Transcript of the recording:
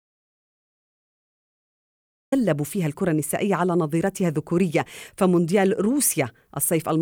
تتغلب فيها الكرة النسائية على نظيرتها الذكورية فمونديال روسيا الصيف